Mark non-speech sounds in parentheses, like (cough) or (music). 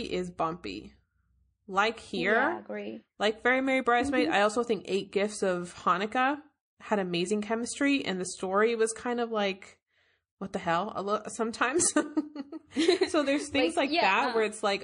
is bumpy like here. Yeah, agree. Like Very Merry Bridesmaid. Mm-hmm. I also think Eight Gifts of Hanukkah had amazing chemistry, and the story was kind of like, what the hell? A lo- sometimes. (laughs) so there's (laughs) things like, like yeah, that uh, where it's like,